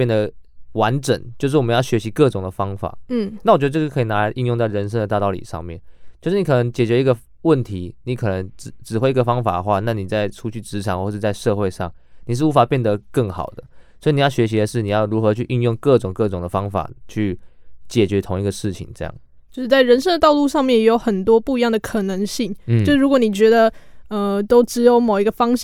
得完整？就是我们要学习各种的方法。嗯，那我觉得这个可以拿来应用在人生的大道理上面。就是你可能解决一个问题，你可能只只会一个方法的话，那你在出去职场或是在社会上，你是无法变得更好的。所以你要学习的是，你要如何去运用各种各种的方法去解决同一个事情。这样，就是在人生的道路上面也有很多不一样的可能性。嗯，就如果你觉得。呃，都只有某一个方